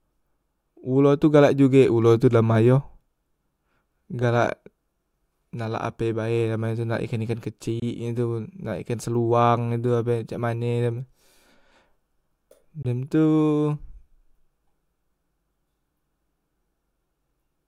ulo tu galak juge ulo tu dalam ayo, galak nalak ape bae ha me ikan- ikan kecik ye tu tu, nalak ikan sluwang he tu ape cakmane kan dem tu.